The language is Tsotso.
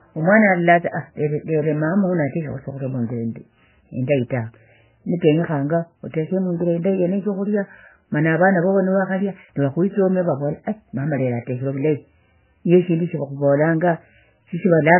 omwana alolatsa lero mama huno ateshere shokhulia munjira imbi indayi tawe likenykhanga oteshe munjira indayi yene shokhulia mana avana vovo nivakhalia nivakhwitsomia vavola ai mama lero ateshere ovulayi nisho eshindu shava khuvolanga shivalanganga